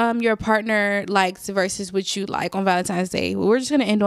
um your partner likes versus what you like on Valentine's Day. We're just gonna end